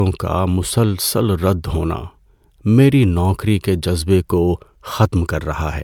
کا مسلسل رد ہونا میرے نوکری کے جذبے کو ختم کر رہا ہے۔